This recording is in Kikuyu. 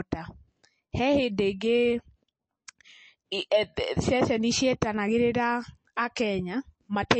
He hĩndĩ ĩngĩ, ceceni cietanagĩrĩra akenya